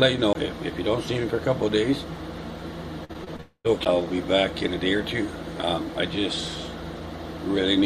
let you know if, if you don't see me for a couple of days, okay. I'll be back in a day or two. Um, I just really